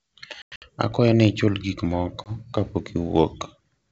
akwayo ni ichul gikmoko kapok iwuok